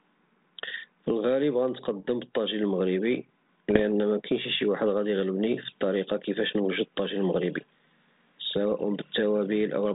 في الغالب غدي نتقدم بالطاجين المغربي لأن ماكينش ي واحد غيغلبني في الطريقة كيفاش نوجدو سواء بالتوابل أو